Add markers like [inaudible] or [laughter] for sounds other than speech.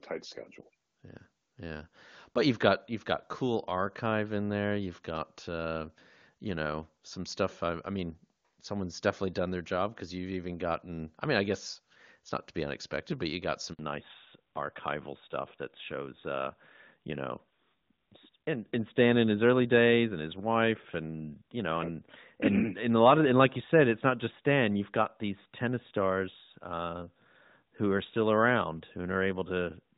tight schedule yeah. But you've got you've got cool archive in there. You've got uh, you know some stuff. I, I mean, someone's definitely done their job because you've even gotten. I mean, I guess it's not to be unexpected, but you got some nice archival stuff that shows, uh, you know, and and Stan in his early days and his wife and you know and and [clears throat] and a lot of and like you said, it's not just Stan. You've got these tennis stars uh, who are still around who are able to